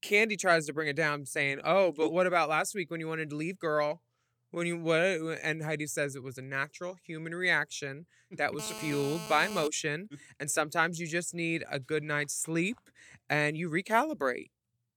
Kandy tries to bring it down, saying, Oh, but what about last week when you wanted to leave, girl? when you what and Heidi says it was a natural human reaction that was fueled by emotion and sometimes you just need a good night's sleep and you recalibrate.